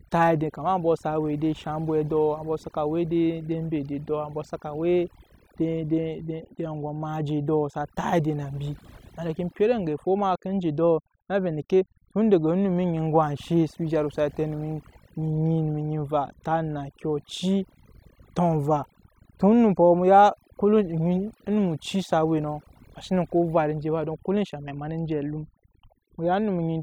ta edet kama ambɔ sa we eshambwɛ edɔ ambɔ saka we ede bedde edɔ ambɔ saka we ede anwang maje edɔ sa tat edet na mbi ma neke pyet eŋga efo ma ne je edɔ na vɛ endeke tun daga onum onyi egba enshɛ so zhat osati onum onyi emva entat enna kyɔ enci tɔnva tun onumpɔ mu ya kullum onum oci sa we nɔ ma xsene ko ovat enje ba don ko enshɛ mɛk ma neen je alum mu ya onum onyi